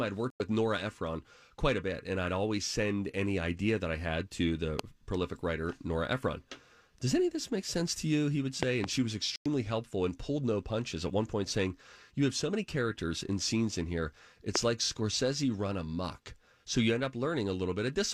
I'd worked with Nora Ephron quite a bit, and I'd always send any idea that I had to the prolific writer Nora Ephron. Does any of this make sense to you? He would say, and she was extremely helpful and pulled no punches. At one point, saying, "You have so many characters and scenes in here, it's like Scorsese run amok." So you end up learning a little bit of